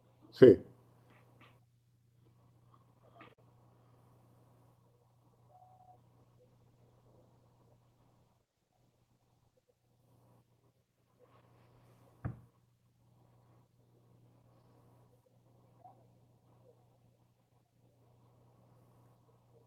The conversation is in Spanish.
Sí.